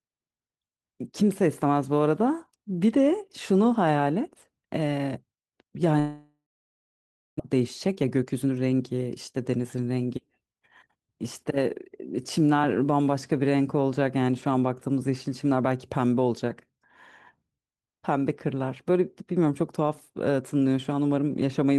kimse istemez bu arada. Bir de şunu hayal et. E, yani değişecek ya gökyüzünün rengi işte denizin rengi İşte e, çimler bambaşka bir renk olacak. Yani şu an baktığımız yeşil çimler belki pembe olacak. Pembe kırlar. Böyle bilmiyorum çok tuhaf e, tınlıyor şu an. Umarım yaşamayız